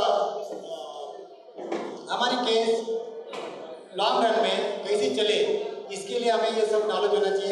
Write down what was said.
हमारी case long run में कैसे चले इसके लिए हमें ये सब नॉलेज होना